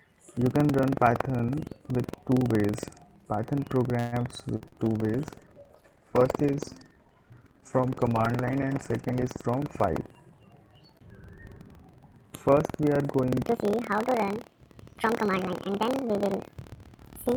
You can run Python with two ways. Python programs with two ways. First is from command line and second is from file first we are going to see how to run from command line and then we will see